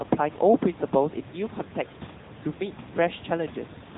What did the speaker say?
applying old principles in new contexts to meet fresh challenges